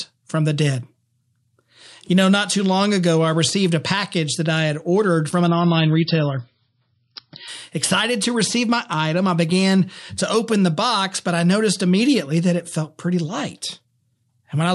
from the dead. You know, not too long ago, I received a package that I had ordered from an online retailer. Excited to receive my item, I began to open the box, but I noticed immediately that it felt pretty light. And when I